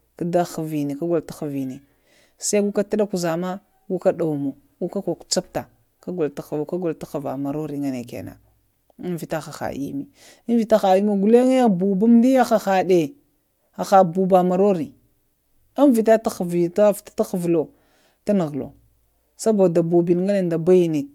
da ghavonə, sai go ka tuɗa kuzama, go ɗumo, goka cu-ku elfta kagolo ta ghva muna, va mororə ghgani kənən unaŋ vita haha əmmə, umŋ vita ha immiwa gulliŋ ghulnye ɓoɓomn əmmə, ɓoɓa morore hahaɗə, ɓoɓumnŋ ɓuɓura hahaɗe, umnŋ vita hahaɗə vita ta ghvolo ta muvolo, saboda ɓoɓonŋ da bajani